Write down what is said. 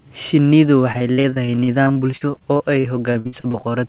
Shinnidu waxay leedahay nidaam bulsho oo ay hogaamiso boqorad.